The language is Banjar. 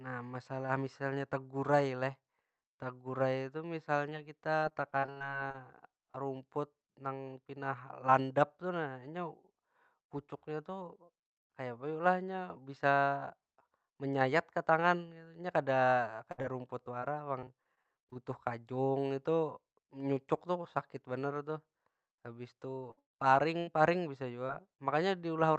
Nah masalah misalnya tagurai lah, tagurai tu misalnya kita takana rumput nang pina landap tu nah. Inya pucuknya tu, kaya apa yu lah? Nya bisa menyayat ka tangan. Nya kada rumput wara pang. Butuh kajung tu, nyucuk tu sakit banar tu. Habis tu, paring- paring bisa jua, makanya diulah